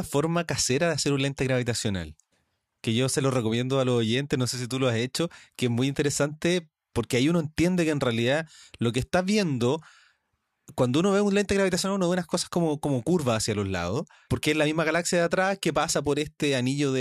forma casera de hacer un lente gravitacional, que yo se lo recomiendo a los oyentes, no sé si tú lo has hecho, que es muy interesante porque ahí uno entiende que en realidad lo que estás viendo cuando uno ve un lente gravitacional, uno ve unas cosas como, como curvas hacia los lados, porque es la misma galaxia de atrás que pasa por este anillo de